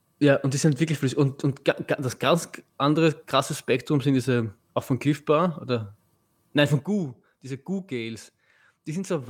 ja, und die sind wirklich flüssig. Und, und das ganz andere krasse Spektrum sind diese, auch von Cliff Bar oder, nein, von Goo, diese Goo-Gales. Die sind so